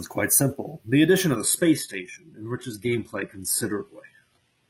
quite simple, the addition of the space station enriches gameplay considerably.